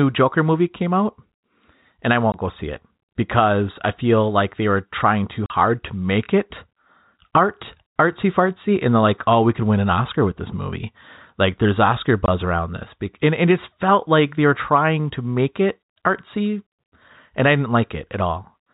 Joker movie came out and I won't go see it because I feel like they were trying too hard to make it art, artsy fartsy, and they're like, oh, we could win an Oscar with this movie. Like there's Oscar buzz around this, and, and it's felt like they were trying to make it artsy, and I didn't like it at all.